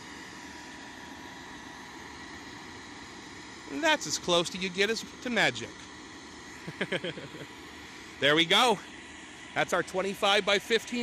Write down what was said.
And that's as close to you get as to magic. there we go. That's our 25 by 15